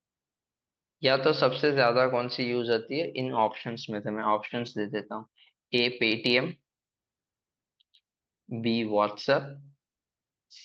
या तो सबसे ज्यादा कौन सी यूज होती है इन ऑप्शंस में से मैं ऑप्शंस दे देता हूँ ए पेटीएम बी व्हाट्सएप